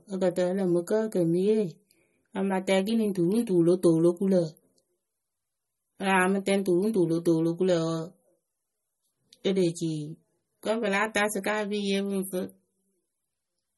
wǝǝ ǝ kǝ tɨ ǝ lǝǝmɨ kǝ e ke mɨ yee amba tɛŋ ekini turuŋtu wɨ lo toŋ wɨ lo kuŋ lǝ̈ aya mɨ tɛŋ turuŋtu wɨ lo toŋ wɨ lo kuŋ lǝ̈ wǝǝ be lee ci kǝ́ pɨ láa taa sɩka pɨ ŋ yee pɨŋ fɨ.